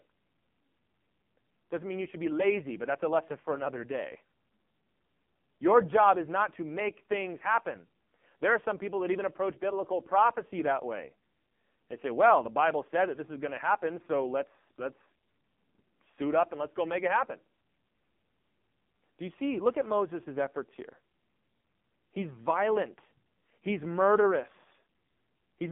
Doesn't mean you should be lazy, but that's a lesson for another day. Your job is not to make things happen. There are some people that even approach biblical prophecy that way. They say, "Well, the Bible said that this is going to happen, so let's let's suit up and let's go make it happen." Do you see? Look at Moses' efforts here. He's violent. He's murderous. He's